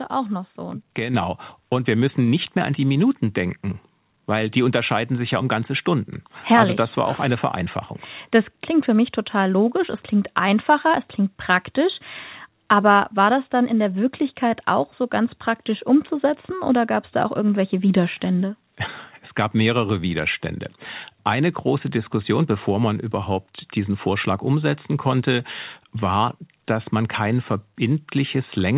auch noch so. Genau. Und wir müssen nicht mehr an die Minuten denken weil die unterscheiden sich ja um ganze Stunden. Also Herrlich. Also das war auch eine Vereinfachung. Das klingt für mich total logisch, es klingt einfacher, es klingt praktisch. Aber war das dann in der Wirklichkeit auch so ganz praktisch umzusetzen oder gab es da auch irgendwelche Widerstände? Es gab mehrere Widerstände. Eine große Diskussion, bevor man überhaupt diesen Vorschlag umsetzen konnte, war, dass man kein verbindliches